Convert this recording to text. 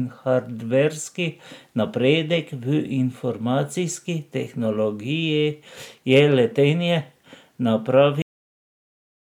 in hardverski napredek v informacijski tehnologiji je letenje napravil